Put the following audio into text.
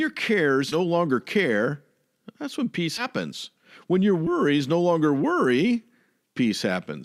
your cares no longer care, that's when peace happens. When your worries no longer worry, peace happens.